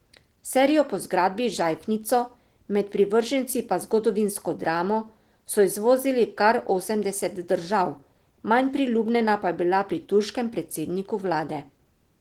Serijo, po zgradbi žajfnico, med privrženci pa zgodovinsko dramo, so izvozili v kar osemdeset držav, manj priljubljena pa je bila pri turškem predsedniku vlade.